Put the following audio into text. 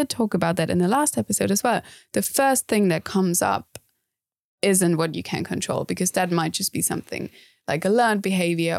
talk about that in the last episode as well the first thing that comes up isn't what you can control because that might just be something like a learned behavior